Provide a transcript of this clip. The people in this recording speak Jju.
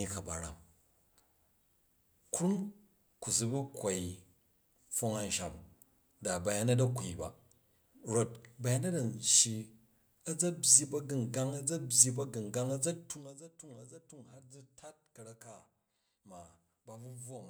ka̱baram. Krum ku si ba kwoi pfong anshan da ba̱yanyel a̱ koui ba, rot ba̱yanget an shyi, a̱za̱ byyi ba̱gu̱ng ang, a̱ za̱ byyi, ba̱gu̱ngang, a̱ za̱ tung, a̱ za̱ tung, a̱za̱ tung hal zi tat karek ka ma ba bven brwo